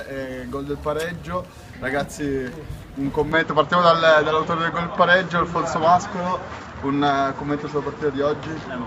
e gol del pareggio. Ragazzi, un commento, partiamo dal, dall'autore del gol del pareggio, Alfonso Mascolo. Un eh, commento sulla partita di oggi. È un